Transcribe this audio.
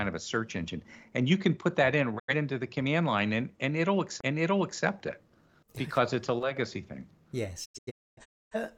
of a search engine, and you can put that in into the command line, and and it'll accept it because it's a legacy thing. Yes, yeah. Uh,